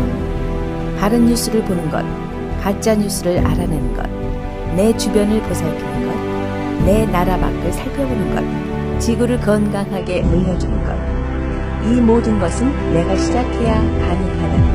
바른 뉴스를 보는 것, 가짜 뉴스를 알아내는 것, 내 주변을 보살피는 것, 내 나라 밖을 살펴보는 것, 지구를 건강하게 물려주는 것. 이 모든 것은 내가 시작해야 가능하다는